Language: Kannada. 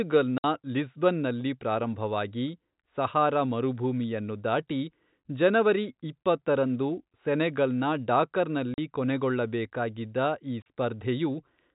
ಪೋರ್ಚುಗಲ್ನ ಲಿಸ್ಬನ್ನಲ್ಲಿ ಪ್ರಾರಂಭವಾಗಿ ಸಹಾರಾ ಮರುಭೂಮಿಯನ್ನು ದಾಟಿ ಜನವರಿ ಇಪ್ಪತ್ತರಂದು ಸೆನೆಗಲ್ನ ಡಾಕರ್ನಲ್ಲಿ ಕೊನೆಗೊಳ್ಳಬೇಕಾಗಿದ್ದ ಈ ಸ್ಪರ್ಧೆಯು